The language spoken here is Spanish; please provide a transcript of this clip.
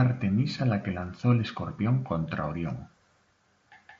Artemisa la que lanzó el escorpión contra Orión.